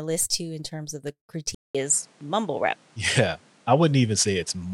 list too in terms of the critique is mumble rap. Yeah, I wouldn't even say it's